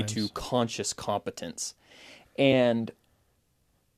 times. to conscious competence. And.